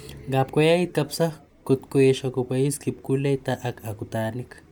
Ngap koyait kapsa, kot koesha kopais kipkuleita ak agutanik.